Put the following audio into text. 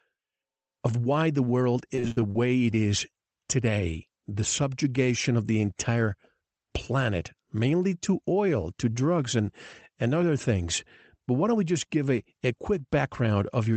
of why the world is the way it is today. The subjugation of the entire planet, mainly to oil, to drugs, and and other things. But why don't we just give a, a quick background of